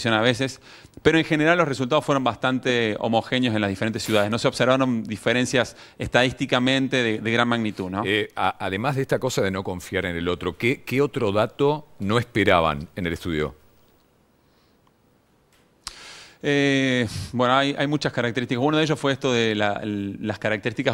a veces. Pero en general los resultados fueron bastante homogéneos en las diferentes ciudades. No se observaron diferencias estadísticamente de, gran magnitud. Eh, además de esta cosa de no confiar en el otro, ¿qué, otro dato no esperaban en el estudio? Eh, bueno, hay, muchas características. Uno de ellos fue esto de las características